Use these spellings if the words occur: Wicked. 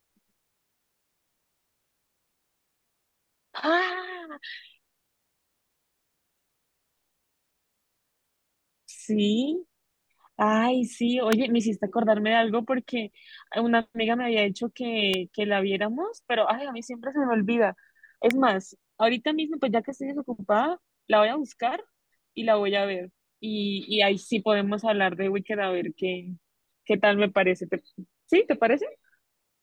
Ah, Sí, Ay, sí, oye, me hiciste acordarme de algo porque una amiga me había dicho que, que la viéramos, pero ay, a mí siempre se me olvida. Es más, ahorita mismo, pues ya que estoy desocupada, la voy a buscar y la voy a ver. Y, y ahí sí podemos hablar de Wicked a ver qué, qué tal me parece. ¿Te- ¿sí? ¿Te parece?